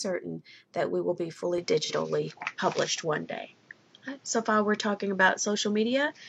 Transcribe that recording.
certain that we will be fully digitally published one day. So far, we're talking about social media.